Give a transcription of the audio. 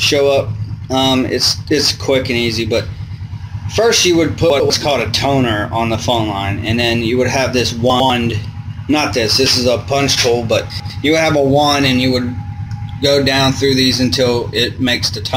show up. Um, it's, it's quick and easy, but first you would put what's called a toner on the phone line, and then you would have this wand. Not this, this is a punch tool, but you have a wand and you would go down through these until it makes the